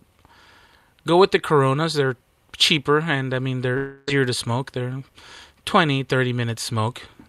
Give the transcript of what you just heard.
go with the Coronas. They're cheaper, and I mean they're easier to smoke. They're 20, 30 minute smoke.